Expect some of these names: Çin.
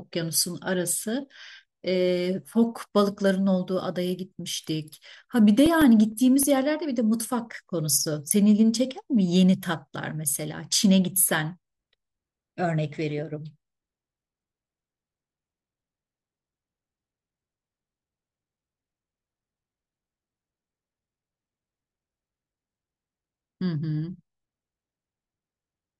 okyanusun arası. Ee, fok balıkların olduğu adaya gitmiştik. Ha bir de yani gittiğimiz yerlerde bir de mutfak konusu. Senin ilgini çeker mi? Yeni tatlar mesela. Çin'e gitsen örnek veriyorum. Hı hı.